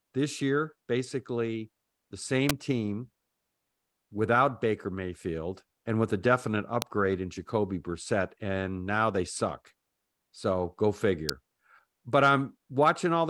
This year, basically the same team, without Baker Mayfield and with a definite upgrade in Jacoby Brissett, and now they suck. So go figure. But I'm watching all the